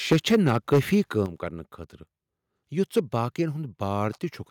شےٚ چھیٚے نا کٲفی کٲم کرنہٕ خٲطرٕ یُتھ ژٕ باقین ہنٛد بار تہِ چھکھ